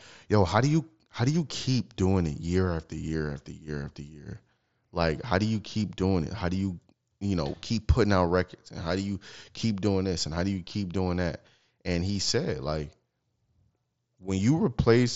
yo, how do you how do you keep doing it year after year after year after year? Like, how do you keep doing it? How do you, you know, keep putting out records? And how do you keep doing this? And how do you keep doing that? And he said, like, when you replace